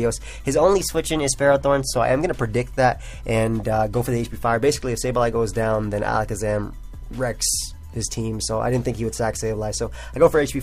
His only switching is Ferrothorn, so I am going to predict that and uh, go for the HP Fire. Basically, if Sableye goes down, then Alakazam wrecks his team. So I didn't think he would sack Life. So I go for HP